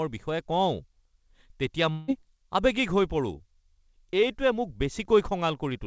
বিষয়ে কওঁ তেতিয়া মই আৱেগিক হৈ পৰো। এইটোৱে মোক বেছিকৈ খঙাল কৰি